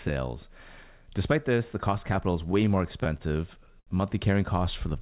sales. Despite this, the cost capital is way more expensive. Monthly carrying costs for the